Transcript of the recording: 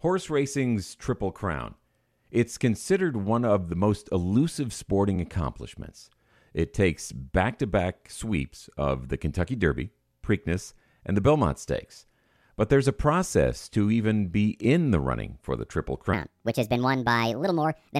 horse racing's Triple Crown. It's considered one of the most elusive sporting accomplishments. It takes back to back sweeps of the Kentucky Derby, Preakness, and the Belmont Stakes. But there's a process to even be in the running for the Triple Crown, which has been won by little more than